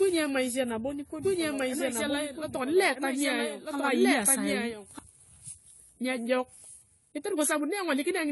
emaisha nabo nikoni nikolong, emaisha lo tokona lo etami ayong ka loa ayei ayong sai nyejok, kotere kwa sabu na engolikenea